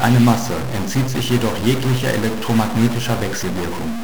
eine Masse, entzieht sich jedoch jeglicher elektromagnetischer Wechselwirkung.